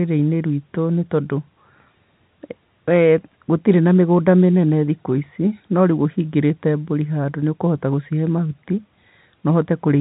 rũrĩrĩ-inĩ rwitu, nĩ tondũ, gũtirĩ na mĩgũnda mĩnene thikũ ici, no rĩu ũhingĩrĩte mbũri handũ, nĩũkũhota gũcihe mahuti, no ũhote